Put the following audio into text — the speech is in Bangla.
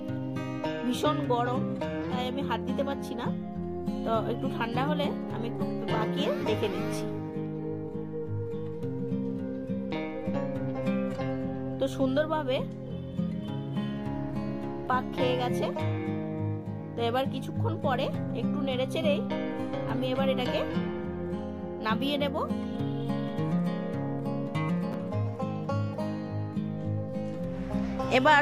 ভীষণ গরম তাই আমি হাত দিতে পারছি না তো একটু ঠান্ডা হলে আমি একটু পাকিয়ে দেখে নিচ্ছি তো সুন্দরভাবে পাক খেয়ে গেছে তো এবার কিছুক্ষণ পরে একটু নেড়ে চেড়েই আমি এবার এটাকে নামিয়ে নেব এবার